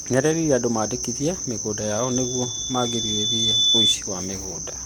Nĩ erire andũ mandĩkithie mĩgũnda yao nĩguo kũgirĩrĩrĩa ũici wa mĩgũnda